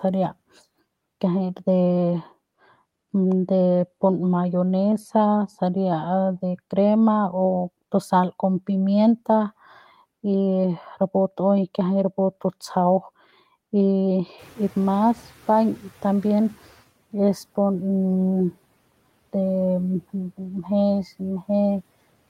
saria kiajai re de pun mayonesa saria de crema o tusal kon pimienta y rapu tu'ui kiajai rapu tutsjau y y mas paiñ también es pun de mje mje